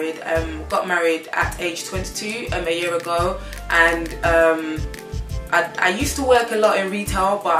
married. got married at age 22 a year ago and I, I, used to work a lot in retail but I